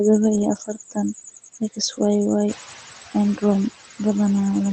Todoba iyo afartan, XYY syndrome badanaa